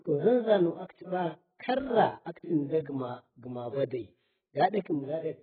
to zanzano akchi ba karra gəma badai, gada kəm gada